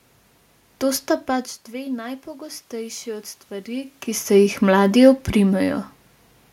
To sta pač dve najpogostejši od stvari, ki se jih mladi oprimejo.